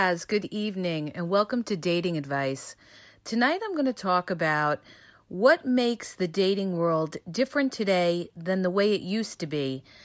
Good evening, and welcome to Dating Advice. Tonight I'm going to talk about what makes the dating world different today than the way it used to be.